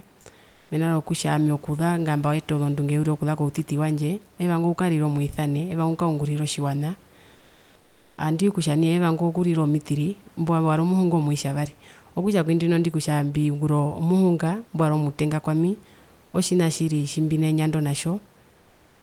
mena rokutja ami okuza ngambaeta ozondunge uriri okuza koutiti wandje eevanga okukarira omuisane eevanga okukaungurira otjiwana andi kutja nai evanga okurira omitiri imbo wari omuhunga omutjavari okutja kundino ndi kutja mbiungura omuhunga mbwari omutenga kwami otjina tjiri tjimbinenyando natjo,